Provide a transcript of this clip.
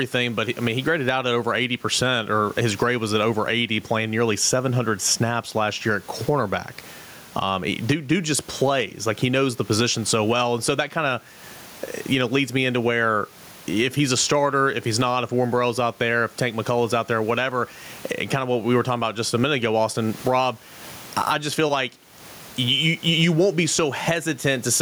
everything, but he, I mean, he graded out at over 80%, or his grade was at over 80, playing nearly 700 snaps last year at cornerback. Um, he, dude, dude just plays like he knows the position so well, and so that kind of you know leads me into where if he's a starter, if he's not, if Warren Burrell's out there, if Tank McCollough's out there, whatever, and kind of what we were talking about just a minute ago, Austin, Rob, I just feel like you you won't be so hesitant to